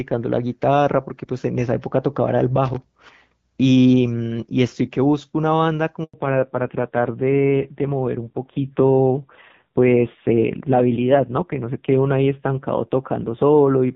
practicando la guitarra, porque pues en esa época tocaba era el bajo. Y, mm, y estoy que busco una banda como para, para tratar de, de mover un poquito, pues, eh, la habilidad, ¿no? Que no se quede uno ahí estancado tocando solo y